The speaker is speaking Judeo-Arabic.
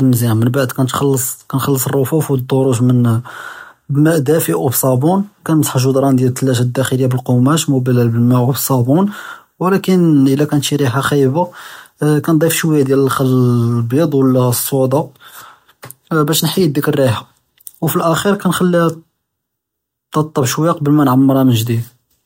מזיאן, מימבעד כנתח'לס כנח'לס אלרפוא'ף ואלדרוג' מן מא דאפי ובצאבון כנמסח אלג'דראן דחליה דיאל תלאג'ה דחליה באלקמאש אלמובלל באלמא וצאבון, ולכין אדא כאנת שי ריחה חאיבה, כנדיף שויה דיאל אלחל אלביץ' ואלצודה באש נחיד דיק אלריחה, ופלאכיר כנחלי הא תתרטב שויה קבל מנעמראהא מן ג'דיד.